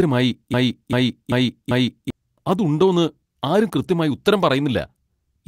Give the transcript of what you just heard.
അത് ഉണ്ടോന്ന് ആരും കൃത്യമായി ഉത്തരം പറയുന്നില്ല.